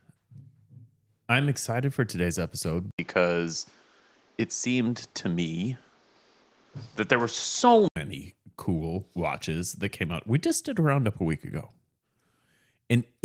I'm excited for today's episode because it seemed to me that there were so many cool watches that came out. We just did a roundup a week ago. And